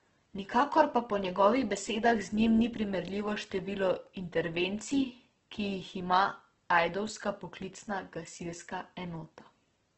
Nikakor pa po njegovih besedah z njimi ni primerljivo število intervencij, ki jih ima ajdovska poklicna gasilska enota.